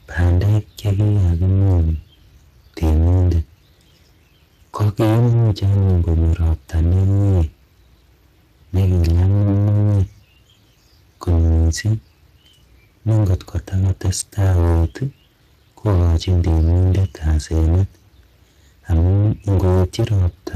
bandek chekikakimin temindet kokiimuch anyun konyo ropta nekiyet nekilaa ngungunyek kot missing' ne Ingotakotestaa koet ii kokochin temindet asenet amun ingoetchi ropta